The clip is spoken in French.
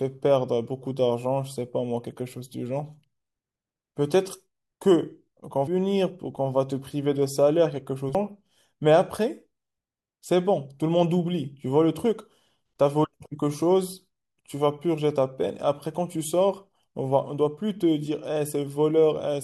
perdre beaucoup d'argent, je sais pas moi, quelque chose du genre. Peut-être que qu'on punir, pour qu'on va te priver de salaire, quelque chose genre. Mais après... C'est bon, tout le monde oublie. Tu vois le truc? T'as volé quelque chose, tu vas purger ta peine. Après, quand tu sors, on va, on doit plus te dire, eh, c'est voleur, eh,